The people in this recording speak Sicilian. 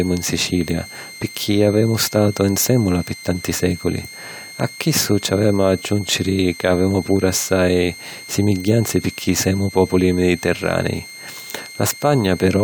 in Sicilia, picchì avemu statu nsèmmula pi tanti sèculi. A chissu ci avemu a agghiùnciri ca avemu puru assai simigghianzi picchì semu pòpuli mediterranei. La Spagna,